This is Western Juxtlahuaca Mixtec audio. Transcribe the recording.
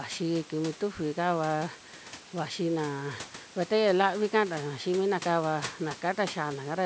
vaxi kimi tufi kaa, vaxina batella laavi katana xii mian kaava, naka ta xiana'ka ra